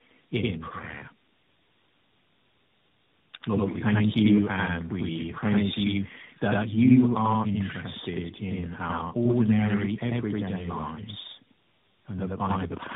in prayer. Lord, we thank you and we praise you that you are interested in our ordinary, everyday lives, and that by the